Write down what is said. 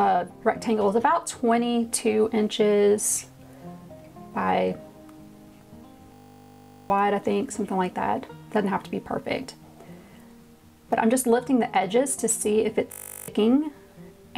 uh, rectangle is about 22 inches by wide, I think, something like that. Doesn't have to be perfect. But I'm just lifting the edges to see if it's sticking.